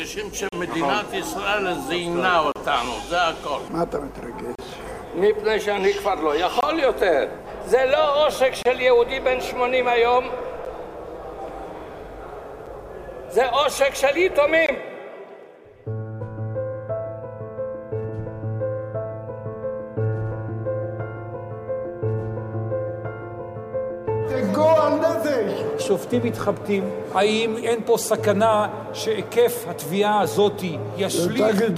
שמדינת נכון. ישראל זיינה אותנו, זה הכל. מה אתה מתרגש? מפני שאני כבר לא יכול יותר. זה לא עושק של יהודי בן 80 היום, זה עושק של יתומים. שופטים מתחבטים, האם אין פה סכנה שהיקף התביעה הזאת ישליך